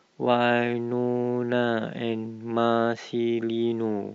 Wynona and Marcelino